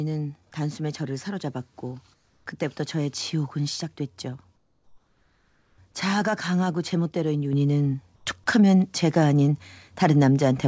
윤희는 단숨에 저를 사로잡았고, 그때부터 저의 지옥은 시작됐죠. 자아가 강하고 제멋대로인 윤희는 툭 하면 제가 아닌 다른 남자한테